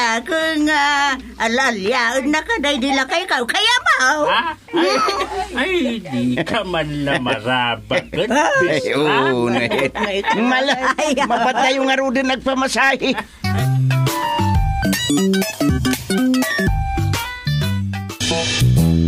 ka nga alalyaan na ka dila kay kau. Kaya mo. Oh? Ah, ay, ay, di ka man lamarabag. Bistra. Ay, oh, Malaya. Mabat na yung arudin nagpamasahe.